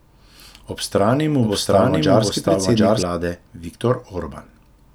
Ob strani mu bo stal madžarski predsednik vlade Viktor Orban.